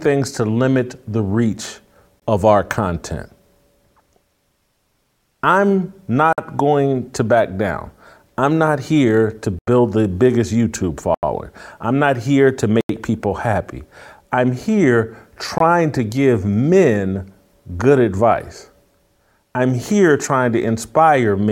things to limit the reach of our content. I'm not going to back down. I'm not here to build the biggest YouTube following. I'm not here to make people happy. I'm here trying to give men good advice. I'm here trying to inspire